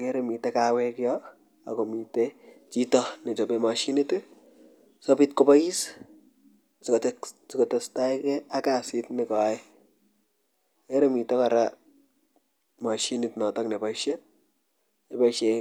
agere miten kaweek Yoon ago miten ago miten chitoo nechape mashiniit sikobiit kobais ak tesetai ak kasiit ne ka yae igere